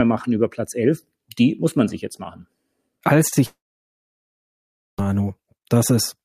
machen über Platz 11. Die muss man sich jetzt machen. Als sich Manu, dass es